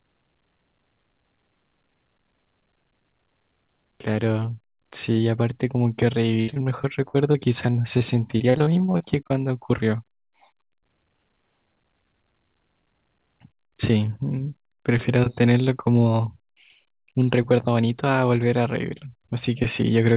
Claro, sí, y aparte como que revivir el mejor recuerdo quizás no se sentiría lo mismo que cuando ocurrió. Sí, mm, prefiero tenerlo como un recuerdo bonito a volver a revivirlo. Así que sí, yo creo